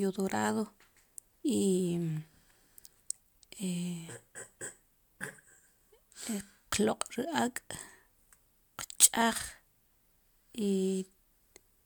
dorado i qloq' ri ak' qch'aj i